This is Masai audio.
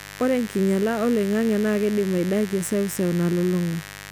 Ore enkinyala oloing'ange naa keidim aidakie seuseu nalulung'a.